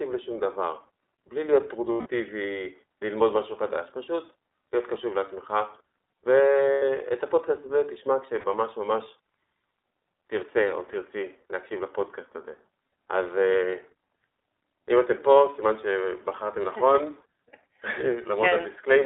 לשום דבר, בלי להיות פרודוקטיבי, ללמוד משהו חדש, פשוט להיות קשוב לעצמך, ואת הפודקאסט הזה תשמע כשממש ממש תרצה או תרצי להקשיב לפודקאסט הזה. אז אה, אם אתם פה, סימן שבחרתם נכון, למרות כן. הדיסקליימר